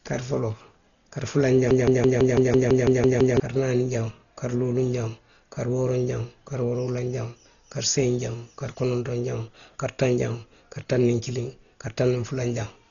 Kari foloo; kari fulanjaŋo. kari naaninjaŋo, kari luulunjaŋo, kari wooronjaŋo, kari woorowulanjaŋo, kari seyinjaŋo, kari konontonjaŋo, kari tanjaŋo, kari taŋ niŋ kilinjaŋo, kari taŋ niŋ fulanjaŋo